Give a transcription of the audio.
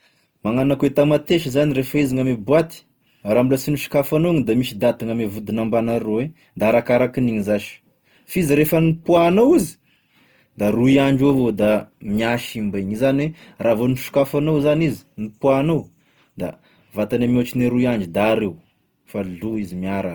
Magnano akoa e tamatesa zany refa izy gn'ame boaty, a raha mbola sy nosokafanao iny da misy daty gn'ame vodiny ambany arô i, de arakarakin'igny zash, f'izy ref nopoahanao izy da roy andro avao da mihasimba igny, izany hoe raha vao nosokafanao zany izy, nopoahanao da va ataonao mihoatra ny roy andro da ario lo izy miharasy.